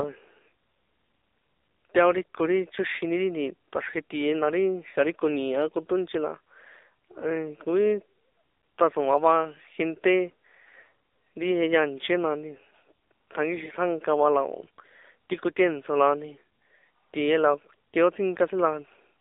tahó ri ko ri choxini ri nti taxrje tie, na ri xi̱ka ri koni̱a̱ a, kotóchi la koi tatso̱an va gente ri jehya nche, na nti ṭjankíxin tsjánka va la o̱ ti kotèntso̱ la nti tie la teotsínka sin la